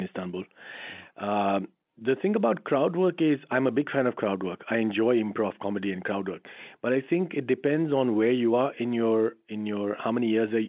Istanbul. Mm. Um, the thing about crowd work is I'm a big fan of crowd work. I enjoy improv comedy and crowd work. But I think it depends on where you are in your in your how many years are you